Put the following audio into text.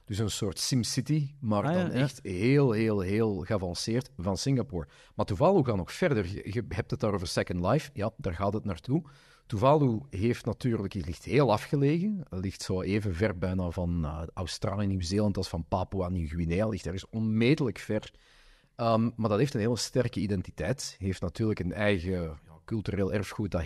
Dus een soort SimCity, maar ah dan echt heel, heel, heel geavanceerd van Singapore. Maar Tuvalu gaat nog verder. Je hebt het daar over Second Life. Ja, daar gaat het naartoe. Tuvalu heeft natuurlijk, ligt heel afgelegen. ligt zo even ver bijna van Australië eh, Australië, Nieuw-Zeeland als van Papua, Nieuw-Guinea. ligt ergens onmetelijk ver. Ehm, maar dat heeft een hele sterke identiteit. Heeft natuurlijk een eigen ja, cultureel erfgoed dat